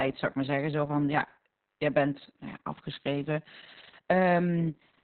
zou ik maar zeggen. Zo van, ja, jij bent nou ja, afgeschreven. Ehm,